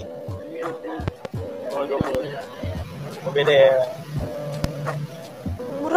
oh, oh, beda ya murah